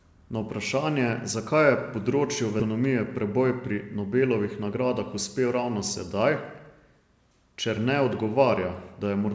Na vprašanje, zakaj je področju ekonomije preboj pri Nobelovih nagradah uspel ravno sedaj, Černe odgovarja, da je